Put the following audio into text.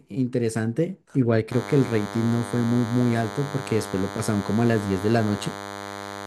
interesante. Igual creo que el rating no fue muy, muy alto porque después lo pasaron como a las 10 de la noche.